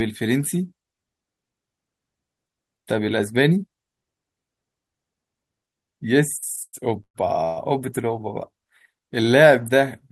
الفرنسي طب الاسباني يس اوبا اوبة الاوبا بقى اللاعب ده